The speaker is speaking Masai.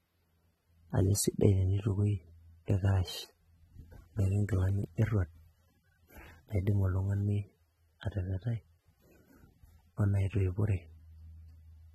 ajo sidai tenitukoi irkarash ashu nkilani eruar naidim oltung'ani atepetai onaitoipore